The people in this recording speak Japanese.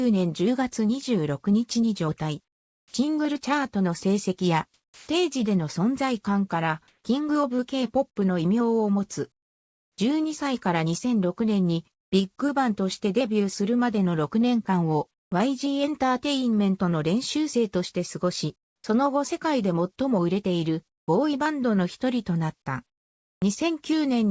年10月26日に状態。シングルチャートの成績やステージでの存在感からキングオブ k ポップの異名を持つ。12歳から2006年にビッグバンとしてデビューするまでの6年間を YG エンターテインメントの練習生として過ごし、その後世界で最も売れているボーイバンドの一人となった。2009年